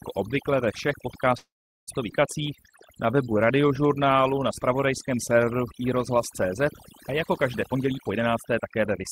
obvykle ve všech podcastových aplikacích, na webu radiožurnálu, na spravodajském serveru iRozhlas.cz a jako každé pondělí po 11. také ve